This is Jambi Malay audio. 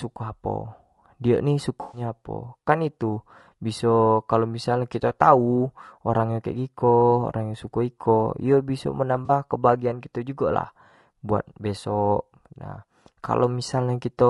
suko apo, dio ni suko nyo apo kan gitu, biso kalau missal nyo kito tau orang nyo ke giko, orang nyo suko iko, yo biso menambah kebahagiaan kito jugo lah buat besok na, kalau missal kito